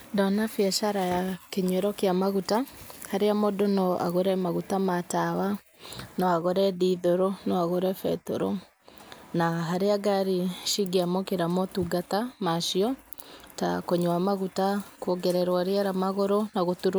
Ndona biacara ya kĩnyuĩro kĩa maguta, harĩa mũndũ no agũre maguta ma tawa, no agũre ndithũrũ, no agũre betũrũ. Na harĩa ngari cingĩamũkĩra motungata ma cio, ta kũnyua maguta, kuongererwo rĩera magũrũ, na gũturwo